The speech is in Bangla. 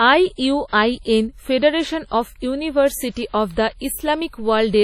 IUIN federation of university of the Islamic ওয়ার্ল্ডের